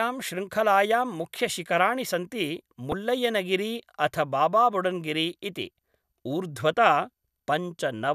शृङ्खलायां मुख्यशिखराणि सन्ति मुळ्ळय्यनगिरि अथ बाबा बुडाङ्गिरी इति, ऊर्ध्वता